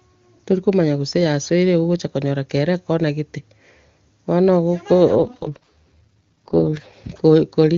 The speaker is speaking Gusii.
torikomanya gose yasoire, eyiogocha konyora kere ekona gete. Bono eigo oko oko- kor- ko-